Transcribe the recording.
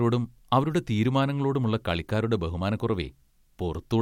അവരുടെ തീരുമാനങ്ങളോടുമുള്ള കളിക്കാരുടെ ബഹുമാനക്കുറവേ, പൊറുത്തൂട.